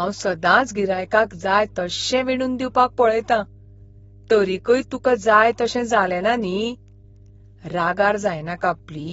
हांव सदांच गिरायकाक जाय तश्शें विणून दिवपाक पळयतां. तरीकय तुका जाय तशें जालेंना न्ही? रागार जायनाका प्लीज.